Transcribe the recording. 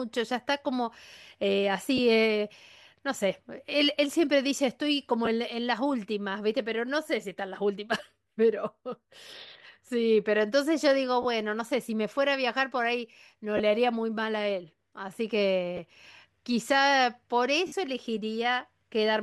ya está como eh, así, eh, no sé. Él, él siempre dice, estoy como en, en las últimas, ¿viste? Pero no sé si están las últimas. Pero sí, pero entonces yo digo, bueno, no sé, si me fuera a viajar por ahí, no le haría muy mal a él. Así que quizá por eso elegiría quedarme